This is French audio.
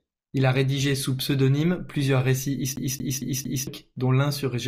Il a rédigé sous pseudonyme plusieurs récits historiques, dont l’un sur